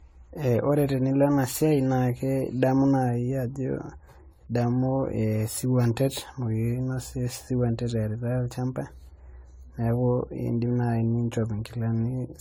Ore tenilo enasiai naake idamu nai ajo idamu esiwuantet amu kinosisho esiwuantet eeritai olchamba, neeku idim nai ninchop inkilani